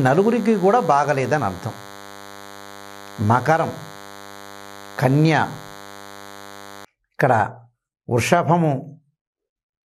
నలుగురికి కూడా బాగలేదని అర్థం మకరం కన్య ఇక్కడ వృషభము